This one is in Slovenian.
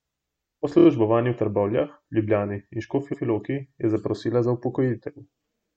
Po službovanju v Trbovljah, Ljubljani in Škofji Loki je zaprosila za upokojitev.